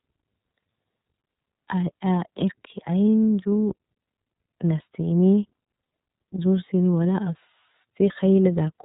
Ai irke ain jo naseni, zorsini wala asig khaila